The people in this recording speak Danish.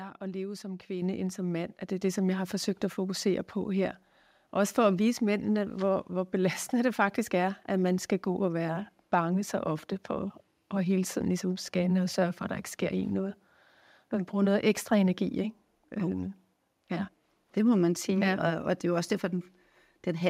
er at leve som kvinde end som mand, at det er det, som jeg har forsøgt at fokusere på her. Også for at vise mændene, hvor, hvor belastende det faktisk er, at man skal gå og være bange så ofte på og hele tiden ligesom scanne og sørge for, at der ikke sker en noget. Man bruger noget ekstra energi, ikke? Øhm, Ja. Det må man sige, ja. og, og det er jo også derfor, den, den